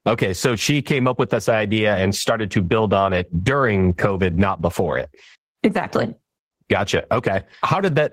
Okay. So she came up with this idea and started to build on it during COVID, not before it. Exactly. Gotcha. Okay. How did that